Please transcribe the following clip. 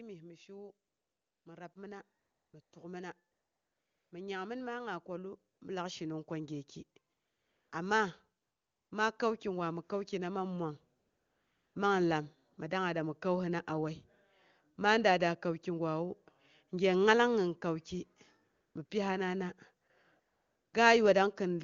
gimyes mi shiwu, mi rab minaa mi tukmina, mi nyangmin maa nga kwallu, min laak shanong ko gyeki, ama, maa kan kigwa mi kankina man mwang man lam nu dangnga a dami kauhina a wai, maa əaa da kaukigwan gye ngalang gin kanki mi pi hinana, ga watrang kin